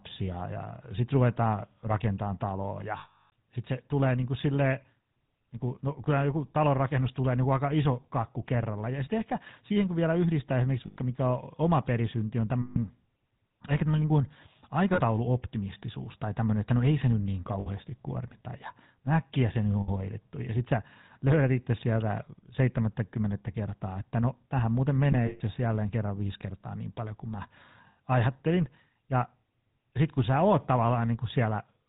lapsia ja sitten ruvetaan rakentamaan taloa ja sitten se tulee niin kuin silleen, niin kuin, no, kyllä joku rakennus tulee niin kuin aika iso kakku kerralla. Ja sitten ehkä siihen, kun vielä yhdistää esimerkiksi vaikka mikä on oma perisynti, on tämmöinen, ehkä tämmöinen niin kuin aikatauluoptimistisuus tai tämmöinen, että no ei se nyt niin kauheasti kuormita ja no äkkiä se nyt on hoidettu. Ja sit sä löydät itse sieltä 70 kertaa, että no tähän muuten menee itse asiassa jälleen kerran viisi kertaa niin paljon kuin mä ajattelin. Ja sit kun sä oot tavallaan niin kuin siellä